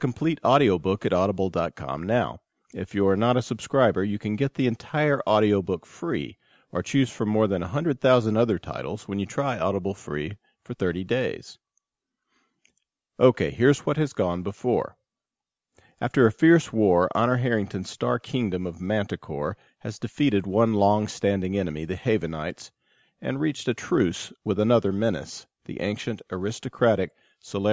complete audiobook at Audible.com now. If you are not a subscriber, you can get the entire audiobook free or choose from more than 100,000 other titles when you try Audible free for 30 days. Okay, here's what has gone before. After a fierce war, Honor Harrington's star kingdom of Manticore has defeated one long standing enemy, the Havenites, and reached a truce with another menace, the ancient aristocratic